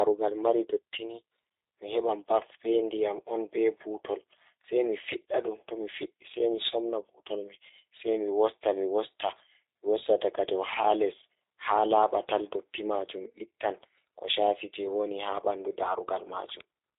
e moƴƴaare glass cleaner walla ndiyam e sirri. Njidi ndiyam e caɗeele ngal e siki ngam sabu holla e ngal mirror. Fota njillataa nder haɓtude ko e moƴƴaare. Njillataa kaŋko ngam sabu ƴettude e ɗiɗi.